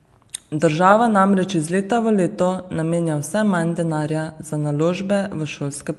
Država namreč iz leta v leto namenja vse manj denarja za naložbe v šolske